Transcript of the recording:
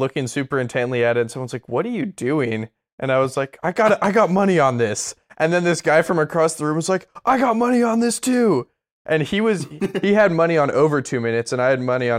looking super intently at it. And someone's like, "What are you doing?" And I was like, "I got I got money on this." And then this guy from across the room was like, "I got money on this too." And he was he had money on over two minutes, and I had money on